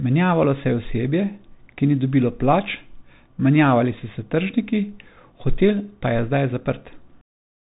Menjavalo se je osebje, ki ni dobilo plač, menjavali so se tržniki, hotel pa je zdaj zaprt.